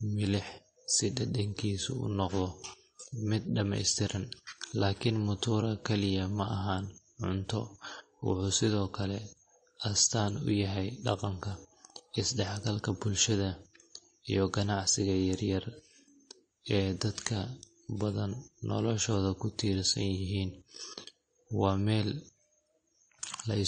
milix si dhadhankiisu u noqdo mid dhammaystiran. Laakiin mutura kaliya ma ahan cunto wuxuu sidoo kale astaan u yahay dhaqanka, isdhexgalka bulshada, iyo ganacsiga yar-yar ee dad badan noloshooda ku tiirsan yihiin. Waa meel la